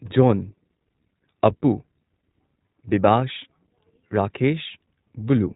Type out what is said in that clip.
zone Apu Bibas Rakesh blue